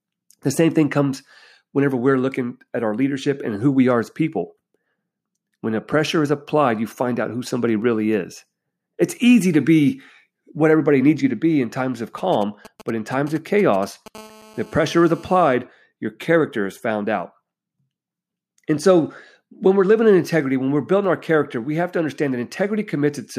The same thing comes whenever we're looking at our leadership and who we are as people. When a pressure is applied, you find out who somebody really is. It's easy to be what everybody needs you to be in times of calm, but in times of chaos, the pressure is applied, your character is found out. And so, when we're living in integrity, when we're building our character, we have to understand that integrity commits